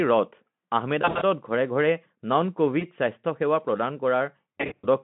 ৰথঃ আহমেদাবাদত ঘৰে ঘৰে নন কভিড স্বাস্থ্য সেৱা প্ৰদান কৰাৰ এক পদক্ষেপ